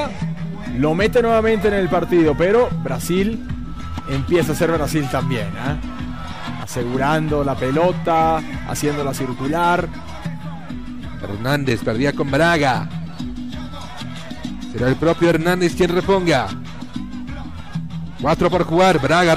lo mete nuevamente en el partido, pero Brasil empieza a ser Brasil también. ¿ah? Asegurando la pelota, haciéndola circular. Hernández perdía con Braga. Será el propio Hernández quien reponga. 4 por jugar. Braga